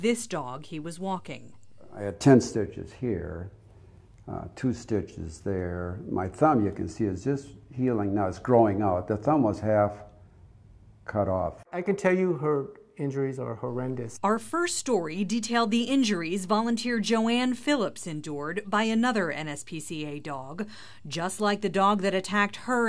this dog he was walking. I had 10 stitches here, uh, two stitches there. My thumb, you can see, is just healing now. It's growing out. The thumb was half cut off. I can tell you her injuries are horrendous. Our first story detailed the injuries volunteer Joanne Phillips endured by another NSPCA dog. Just like the dog that attacked her